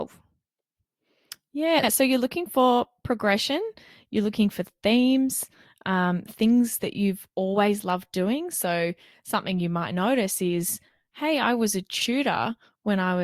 Yeah, so you're looking for progression, you're looking for themes, um, things that you've always loved doing. So, something you might notice is hey, I was a tutor when I